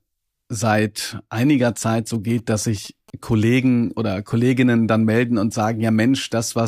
seit einiger Zeit so geht, dass ich Kollegen oder Kolleginnen dann melden und sagen, ja Mensch, das,